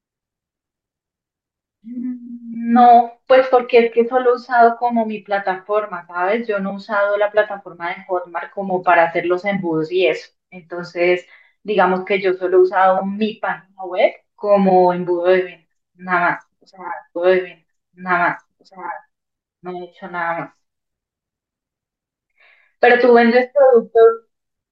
No, pues porque es que solo he usado como mi plataforma, ¿sabes? Yo no he usado la plataforma de Hotmart como para hacer los embudos y eso. Entonces, digamos que yo solo he usado mi página web como embudo de venta, nada más. O sea, no he hecho nada más. Pero tú vendes productos,